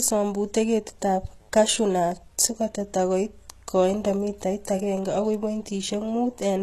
Kisombute ketitab cashew nut sikoteta koit koindap mitait akenke akoi pointisiek mut en